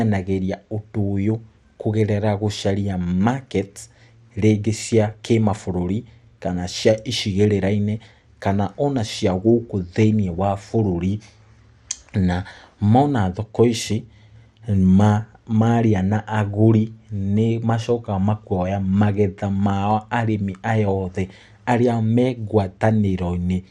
makinyanagĩria ũndũ ũyũ kũgerera gũcaria markets rĩngĩ cia kĩmabũrũrĩ, kana cia icigĩrĩra-inĩ, kana ona cia gũkũ thĩinĩ wa bũrũri. Na mona thoko ici, maria na agũri nĩ macokaga makoga magetha mao arĩmi aya othe, arĩa mengwatanĩro-inĩ